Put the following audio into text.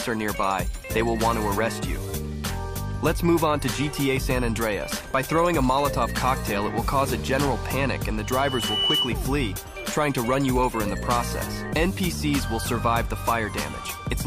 are nearby, they will want to arrest you. Let's move on to GTA San Andreas. By throwing a Molotov cocktail, it will cause a general panic and the drivers will quickly flee, trying to run you over in the process. NPCs will survive the fire damage. It's